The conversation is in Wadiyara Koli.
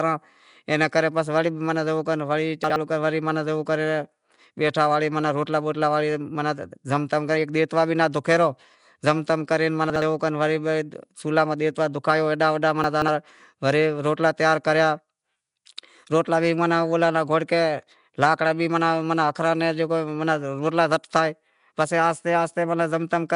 کراں اینے کرے بس وڑے جیوو کر وری چالو تھے وری جیوو کر بیٹھا وڑے روٹلا بوٹلا زم تم کرے بیٹھوا بھی ناں دوکھے رو وڑے زم تم کرے سولہا ماہ دوکھے بی ناں دوکھایو رو ورے روٹلا تیار کریا اوئاں ناں بھی روٹلا زمانڑے پسے آہستے آہستے زم تم